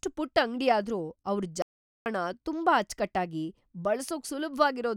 ಪುಟ್ಟ್ ಅಂಗ್ಡಿಯಾದ್ರೂ ಅವ್ರ ತುಂಬಾ ಅಚ್ಕಟ್ಟಾಗಿ, ಬಳ್ಸೋಕ್‌ ಸುಲಭ್ವಾಗಿರೋದ್‌